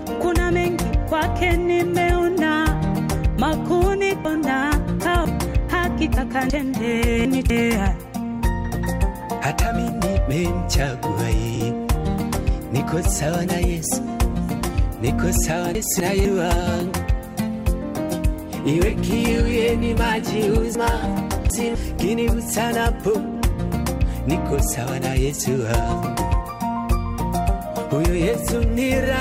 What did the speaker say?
Kuna mengi kwake nimeona, makuu nikaona, hakika kanitendea. Hata mimi nimemchagua, niko sawa na Yesu, niko sawa na Yesu wangu. Iwe kiu, ni maji uzima, kini niko sawa na Yesu wangu. Huyo Yesu ni